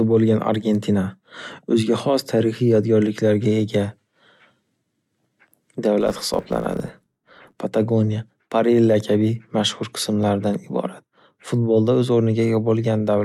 bo’lgan Argentina. O’ziga xos yodgorliklarga ega davlat hisoblanadi. Patogoniya, Parella kabi mashxur qismlardan iborat. Futbolda o’z o’rniga ega bo’lgan